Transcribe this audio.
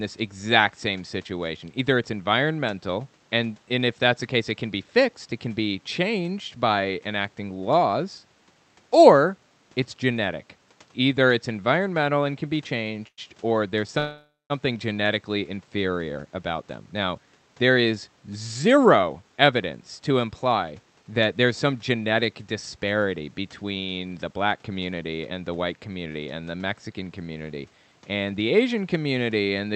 this exact same situation. Either it's environmental and and if that's the case, it can be fixed. It can be changed by enacting laws, or it's genetic. Either it's environmental and can be changed, or there's something genetically inferior about them. Now, there is zero evidence to imply that there's some genetic disparity between the black community and the white community and the Mexican community and the Asian community and the